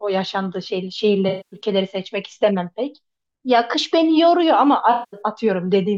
o yaşandığı şey, şehirleri, ülkeleri seçmek istemem pek. Ya kış beni yoruyor ama arada atıyorum dediğim